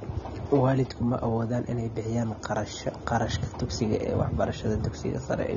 Waalidku ma awoodaan inay bixiyaan kharashka dugsiga ee waxbarashada dugsiga sare ee